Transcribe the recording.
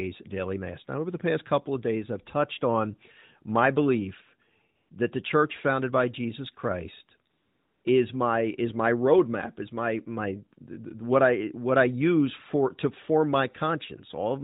daily mass. Now, over the past couple of days, I've touched on my belief that the church founded by Jesus Christ is my is my roadmap is my my what I what I use for to form my conscience all of